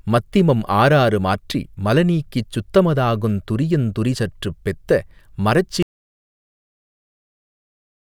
மத்திமம் ஆறாறு மாற்றி மலநீக்கிச் சுத்தமதாகுந் துரியத் துரிசற்றுப் பெத்த மறச்சிவ சத்தியஞானானந்தஞ்